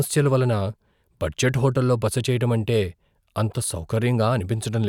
సమస్యల వలన బడ్జెట్ హోటల్లో బస చేయటం అంటే అంత సౌకర్యంగా అనిపించడం